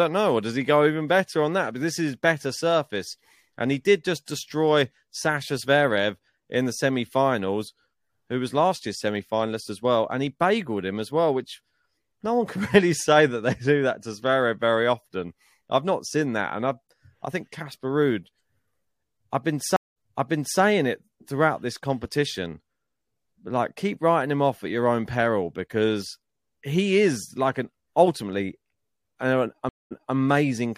don't know. Or does he go even better on that? But this is better surface. And he did just destroy Sasha Zverev in the semi finals, who was last year's semi finalist as well. And he bageled him as well, which no one can really say that they do that to Zverev very often. I've not seen that. And I, I think Casper Ruud, I've been saying it throughout this competition. Like, keep writing him off at your own peril because he is like an ultimately an amazing